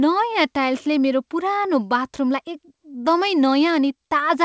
नयाँ टाइल्सले मेरो पुरानो बाथरुमलाई एकदमै नयाँ अनि ताजा